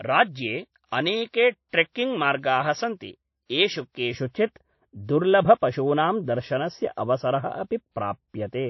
राज्ये अनेके ट्रेक्किङ्ग् मार्गाः सन्ति, येषु केषुचित् दुर्लभपशूनां दर्शनस्य अवसरः अपि प्राप्यते।